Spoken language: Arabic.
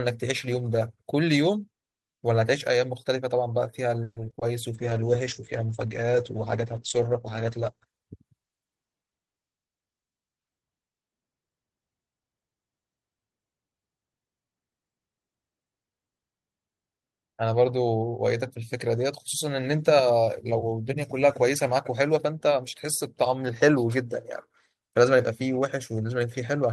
انك تعيش اليوم ده كل يوم ولا هتعيش ايام مختلفه طبعا بقى فيها الكويس وفيها الوحش وفيها مفاجآت وحاجات هتسرك وحاجات لا انا برضو وايدك في الفكره ديت خصوصا ان انت لو الدنيا كلها كويسه معاك وحلوه فانت مش هتحس بطعم الحلو جدا يعني فلازم يبقى فيه وحش ولازم يبقى فيه حلو